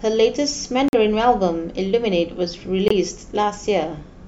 her latest Mandarin album Illuminate was released last year